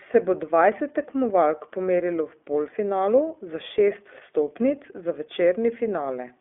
se bo dvajset tekmovalk pomerilo v polfinalu za šest vstopnic za večerni finale.